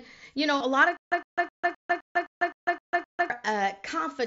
you know a lot of our uh, confidence